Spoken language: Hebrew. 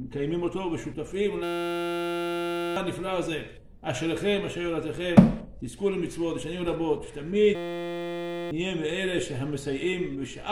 מקיימים אותו ושותפים הנפלא הזה. אשריכם אשר יולדתכם, תזכו למצוות שנים רבות, שתמיד נהיה מאלה שהמסייעים ושאף